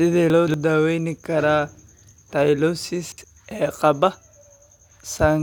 Sidee loo daweyn karaa Tylosis ee qaba